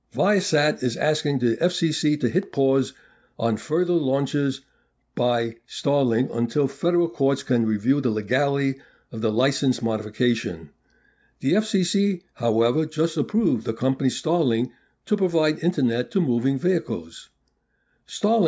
Viasat is asking the FCC to hit pause on further launches by Starlink until federal courts can review the legality of the license modification. The FCC, however, just approved the company Starlink to provide internet to moving vehicles. Starlink